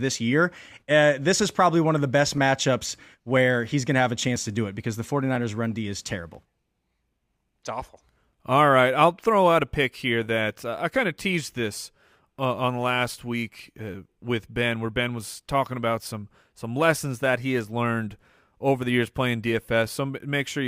this year. Uh, this is probably one of the best matchups where he's going to have a chance to do it because the 49ers run D is terrible. It's awful. All right. I'll throw out a pick here that uh, I kind of teased this uh, on last week uh, with Ben, where Ben was talking about some some lessons that he has learned over the years playing DFS. So make sure you